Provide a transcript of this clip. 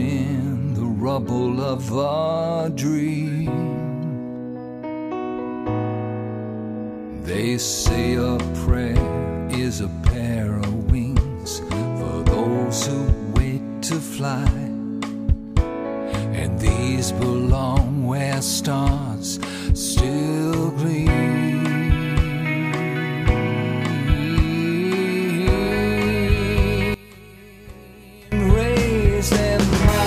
in the rubble of a dream. They say a prayer is a pair of wings for those who wait to fly and these belong where stars still gleam. Raise them